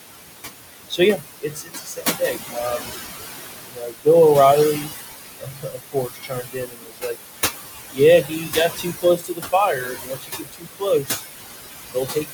So yeah, it's it's a sad day. Um, you know, Bill O'Reilly, uh, of course, chimed in and was like, "Yeah, he got too close to the fire, and once you get too close, they'll take